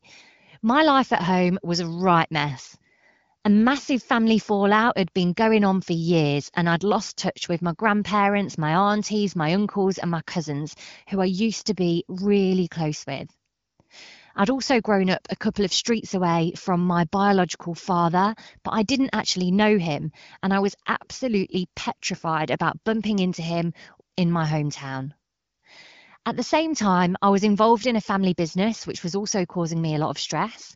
My life at home was a right mess. A massive family fallout had been going on for years, and I'd lost touch with my grandparents, my aunties, my uncles, and my cousins, who I used to be really close with. I'd also grown up a couple of streets away from my biological father, but I didn't actually know him, and I was absolutely petrified about bumping into him in my hometown. At the same time, I was involved in a family business, which was also causing me a lot of stress.